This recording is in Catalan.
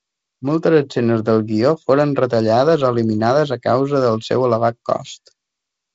Moltes escenes del guió foren retallades o eliminades a causa del seu elevat cost.